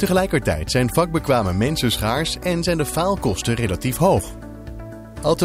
Tegelijkertijd zijn vakbekwame mensen schaars en zijn de faalkosten relatief hoog.